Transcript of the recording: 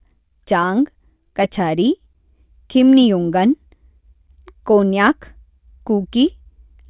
Chong, Kachari, ಖಿಮ್ನಿಯುಂಗನ್, Konyak, Kuki,